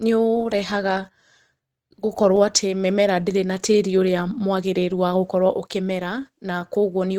nĩ ũrehaga gũkorwo atĩ mĩmera ndĩrĩ na tĩĩri ũrĩa mwagĩrĩru wa gũkorwo ũkĩmera na kwoguo nĩ